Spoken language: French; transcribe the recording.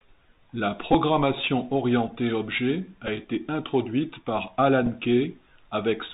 La programmation orientée objet a été introduite par Alan Kay avec